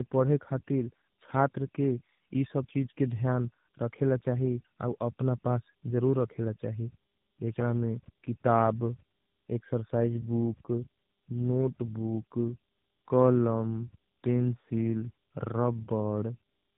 पढ़े खाती चात्र के इस सब चीज के ध्यान रखेला। चाहिए और अपना पास जरूर रखेला चाहिए किताब। Exercise book, notebook, column, pencil, रबड।